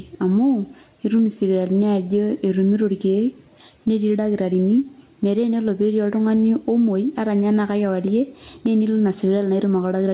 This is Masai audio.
Amuu, itum isipitalini ajo etumito irkeek, netii ildakitarini, metaa enelo petii oltung'ani omoi, atanye enaa kakewarie, ne enilo ina sipitali itum ake oldakitari